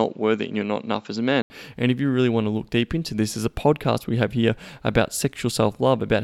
not worthy and you're not enough as a man. And if you really want to look deep into this, there's a podcast we have here about sexual self-love, about